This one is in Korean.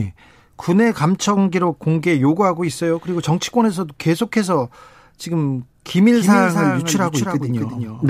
군의 감청 기록 공개 요구하고 있어요. 그리고 정치권에서도 계속해서 지금 기밀 사항을 유출하고 있거든요.